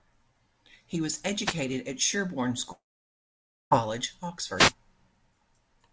He was educated at Sherborne School, College, Oxford.